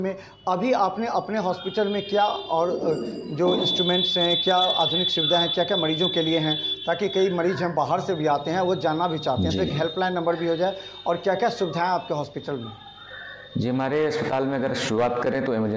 में अभी आपने अपने हॉस्पिटल में क्या और जो इंस्ट्रूमेंट्स हैं क्या आधुनिक सुविधाएं हैं क्या क्या मरीजों के लिए हैं ताकि कई मरीज हैं बाहर से भी आते हैं वो जानना भी चाहते हैं तो एक हेल्पलाइन नंबर भी हो जाए और क्या क्या सुविधाएँ आपके हॉस्पिटल में जी हमारे अस्पताल में अगर शुरुआत करें तो इमरजेंसी